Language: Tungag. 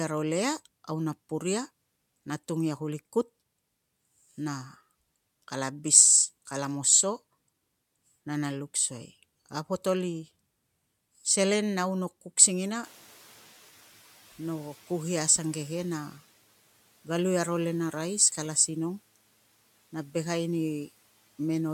aro le ia au na pur ia na atung ia kuli kut na kala ablis kala moso na na luk suai. A potol i selen nau no kuk ia asangke na galui aro le na raise kala sinong, na bekai ni men